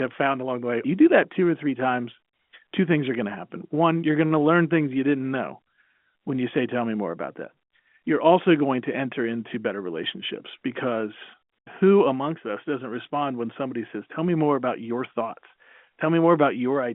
have found along the way. You do that two or three times two things are going to happen. One, you're going to learn things you didn't know when you say, Tell me more about that. You're also going to enter into better relationships because who amongst us doesn't respond when somebody says, Tell me more about your thoughts? Tell me more about your